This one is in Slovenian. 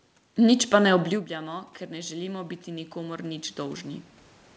Nič pa ne obljubljamo, ker ne želimo biti nikomur nič dolžni.